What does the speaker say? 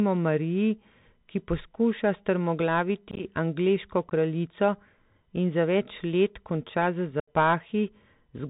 Mariji, ki poskuša strmoglaviti angleško kraljico in za več let konča za zapahi z